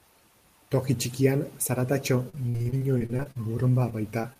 Toki txikian, zaratatxo ñimiñoena burrunba baita,